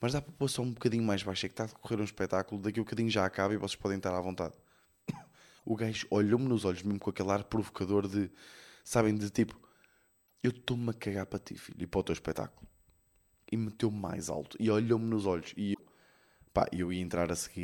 mas dá para pôr só um bocadinho mais baixo. É que está a decorrer um espetáculo, daqui a um bocadinho já acaba e vocês podem estar à vontade. O gajo olhou-me nos olhos, mesmo com aquele ar provocador de, sabem, de tipo, eu estou-me a cagar para ti, filho, e para o teu espetáculo. E meteu -me mais alto, e olhou-me nos olhos, e pá, eu ia entrar a seguir,